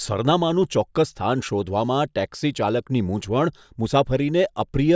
સરનામાનું ચોક્કસ સ્થાન શોધવામાં ટેક્સીચાલકની મૂંઝવણ મુસાફરીને અપ્રિય